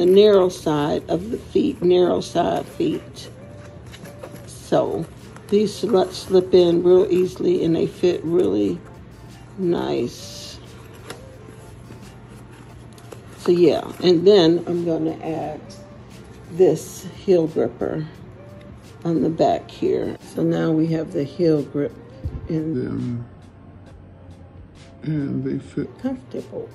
the narrow side of the feet, narrow side feet. So these slip in real easily and they fit really nice. So yeah, and then I'm gonna add this heel gripper on the back here. So now we have the heel grip and then, and they fit comfortable.